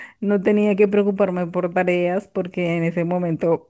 no tenía que preocuparme por tareas porque en ese momento